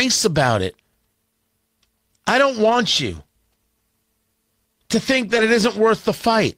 nice about it. I don't want you to think that it isn't worth the fight.